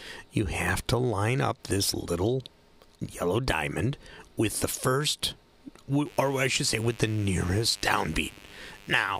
you have to line up this little yellow diamond with the first or I should say with the nearest downbeat. Now,